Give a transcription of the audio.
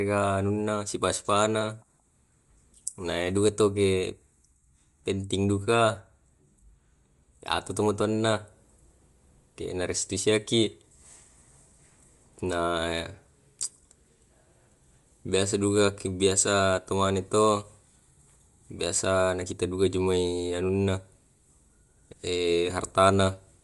anunna sipa sipanna. Na eh duka to ge penting duka atau tu nna te na restui seki na na biasa duka biasa ko teanuito biasa naki te duka jomai anunna ehh hartana,